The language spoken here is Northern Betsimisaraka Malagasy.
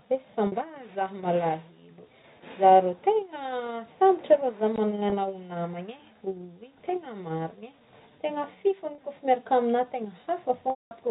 e sa mba za malaelo za rô tegna sambatra rô za magnagna agnao ho namagna e, oy tegna marigny e tegna fifigny kaofa miaraka amigna tegna hafa fôgna